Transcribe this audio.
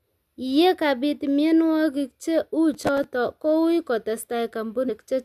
Ye kabiit mienwokik che uchoto koui kotestai kampunisiek che